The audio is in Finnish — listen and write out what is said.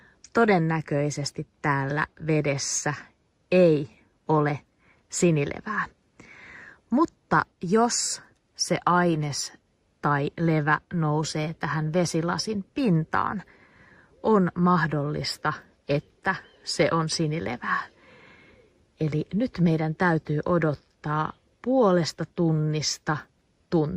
todennäköisesti täällä vedessä ei ole sinilevää. Mutta jos se aines tai levä nousee tähän vesilasin pintaan, on mahdollista, että se on sinilevää. Eli nyt meidän täytyy odottaa puolesta tunnista